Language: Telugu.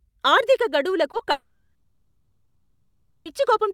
ఆర్థిక గడువులకు పిచ్చి కోపం